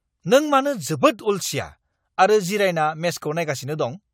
नों मानो जोबोद अलसिया आरो जिरायना मेचखौ नायगासिनो दं?